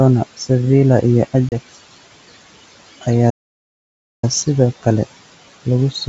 Sevilla iyo Ajax ayaa sidoo kale lagu soo